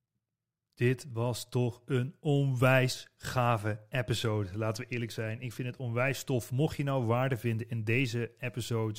Dit was toch een onwijs gave episode. Laten we eerlijk zijn. Ik vind het onwijs tof. Mocht je nou waarde vinden in deze episodes,